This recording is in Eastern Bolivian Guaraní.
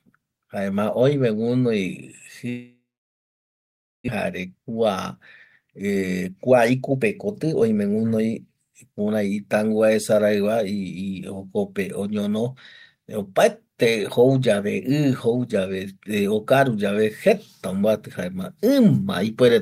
jaema oime guinoi jie jare kua icupe koti oime gunoi kurai i tangua esarai va jokope oñono opaete jouyabe i jouyabe okaruyave jeta ombiati jaema ima ipuereta